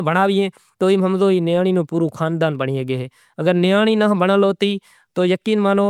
بھنڑائیں تو ایم ہمزو نیانڑی نو پورو خاندان بھنڑی زاشے۔ اگر نیانڑی ناں بھنڑیل ہوتی تو